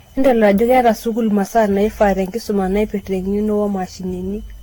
Entodol ajo keeta sukuul masaa naifaa, tenkisuma naipirta eng'eno oomashinini.